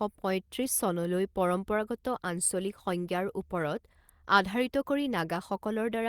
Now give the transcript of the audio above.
পঁইত্ৰিছ চনলৈ পৰম্পৰাগত আঞ্চলিক সংজ্ঞাৰ ওপৰত আধাৰিত কৰি নাগাসকলৰ দ্বাৰা